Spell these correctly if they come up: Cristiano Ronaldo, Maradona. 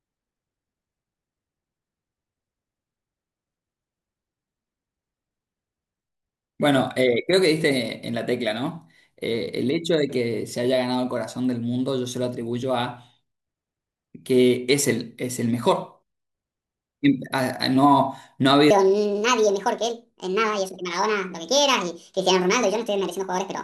Bueno, eh, creo que diste en la tecla, ¿no? Eh, el hecho de que se haya ganado el corazón del mundo, yo se lo atribuyo a que es el, es el mejor. Siempre- A- a- no, no ha habido nadie mejor que él en nada, y eso que Maradona, lo que quieras, y Cristiano Ronaldo, y yo no estoy desmereciendo jugadores, pero